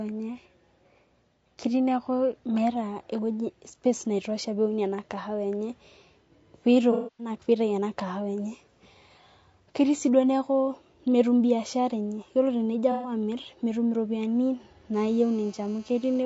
enye kelo nemeeta ntokitin naitosha peun ena kahawa enye ketii si duo neaku metum biashara enye kelo nejo amur metum ropiyani nayieu